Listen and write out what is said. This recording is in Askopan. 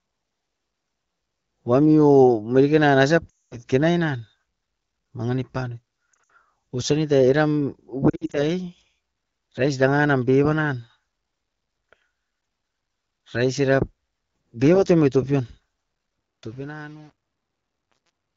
wamio merikena gasap kenai nan manginip panoit. Osan ita eram ukuitai rais danganam pei banan, rais sirap bewate moitupiun. Toupin nanao matau